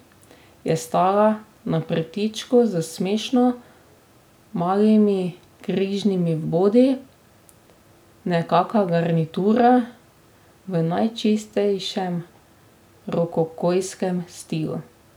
je stala na prtičku s smešno malimi križnimi vbodi nekaka garnitura v najčistejšem rokokojskem stilu.